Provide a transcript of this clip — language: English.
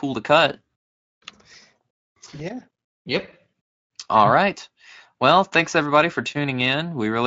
cool to cut. Yeah. Yep. All right. Well, thanks everybody for tuning in. We really